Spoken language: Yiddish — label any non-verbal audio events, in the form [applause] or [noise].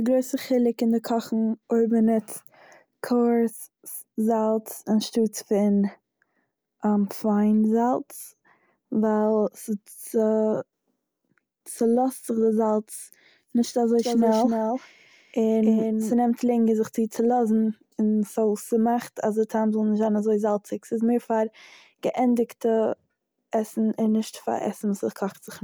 גרויסע חילוק אין די קאכן אויב מ'נוצט [unintelligible] זאלץ אנשטאטס פון [hesitation] [unintelligible] זאלץ, ווייל ס'- ס'צולאזט זיך די זאלץ נישט אזוי שנעל און ס'נעמט לענגער זיך צו צולאזן, סאו ס'מאכט אז די טעם זאל נישט זיין אזוי זאלציג, ס'איז מער פאר געענדיגטע עסן און נישט פאר עסן וואס ס'קאכט זיך